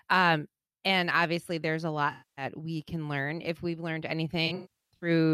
Um, and obviously, there's a lot that we can learn if we've learned anything through